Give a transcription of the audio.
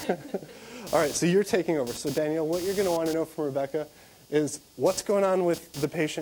All right, so you're taking over. So Danielle, what you're going to want to know from Rebecca is what's going on with the patient